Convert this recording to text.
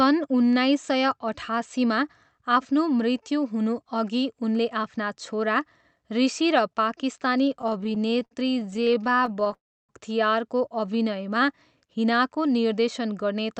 सन् उन्नाइस सय अठासीमा आफ्नो मृत्यु हुनुअघि उनले आफ्ना छोरा ऋषि र पाकिस्तानी अभिनेत्री जेबा बख्तियारको अभिनयमा हिनाको निर्देशन गर्ने